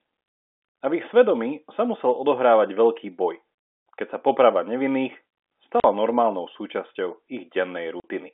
a v ich svedomí sa musel odohrávať veľký boj, keď sa poprava nevinných stala normálnou súčasťou ich dennej rutiny.